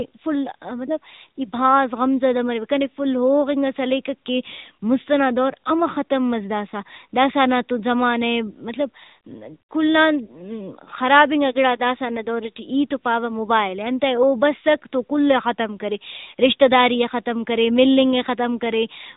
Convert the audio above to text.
فل مطلب ای بھاز غمزدہ مریوہ کنے فل ہوغنگ ئس ہلیکک کہ مُست ئنا دور ہمہ ختم مس داسہ داسہ نا تو زمانہ اے مطلب کل آن خراب انگا گڑا داسان نا دور ٹی ای تو پاوہ موبائل اے ۔اتئے او بسک تو کل ئے ختم کرے رشتہ داری ئے ختم کرے مِلنگ ئے ختم کرے